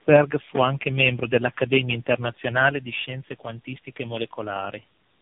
fu anche membro dell'Accademia Internazionale di Scienze Quantistiche Molecolari.